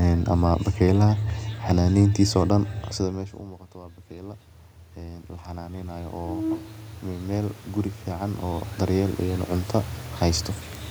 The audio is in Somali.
ama bakeylaha xananetisa oo dan sitha mesha umuqato maxaa waye bakeyla laxananeynayo oo meel guri fican oo daryel iyo cunta hasto.